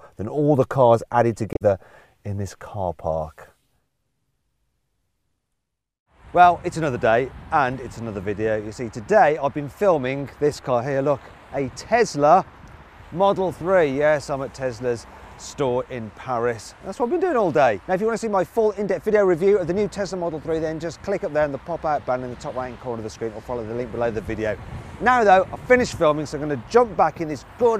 than all the cars added together in this car park. Well, it's another day and it's another video. You see, today I've been filming this car here. Look, a Tesla Model 3. Yes, I'm at Tesla's store in Paris. That's what I've been doing all day. Now, if you want to see my full in-depth video review of the new Tesla Model 3, then just click up there in the pop-out banner in the top right-hand corner of the screen or follow the link below the video. Now, though, I've finished filming, so I'm going to jump back in this good